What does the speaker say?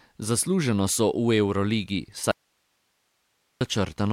Zasluženo so v evroligi, saj začrtano